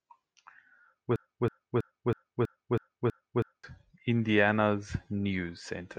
With "Indiana's NewsCenter".